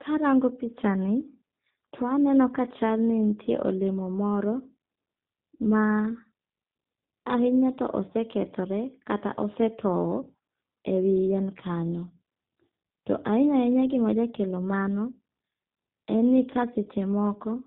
Karango pichani, to aneno ka chalni nitiere olemo moro, ma ahinya to osekethore kata osetowo e wi yien kanyo, to ahinya ahinya gima jakelo mano, en ni kaseche moko,